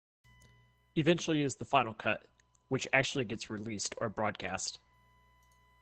Eventually is the final cut, which actually gets released or broadcast.